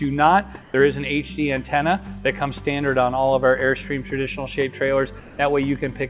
do not, there is an HD antenna that comes standard on all of our Airstream traditional shape trailers. That way you can pick